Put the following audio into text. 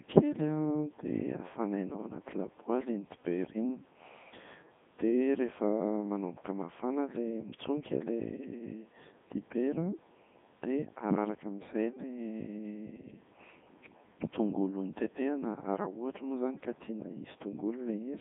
kely an dia hafanaina anaty lapoaly iny dibera iny. Dia rehefa manomboka mafana ilay mitsonika ilay dibera an, dia araraka amin’izay ilay tongolo notetehana raha ohatra moa izany ka tiana hisy tongolo ilay